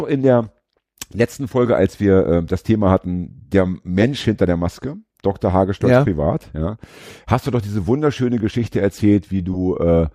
doch in der letzten Folge, als wir äh, das Thema hatten, der Mensch hinter der Maske, Dr. Hagestolz ja. privat, ja, hast du doch diese wunderschöne Geschichte erzählt, wie du äh,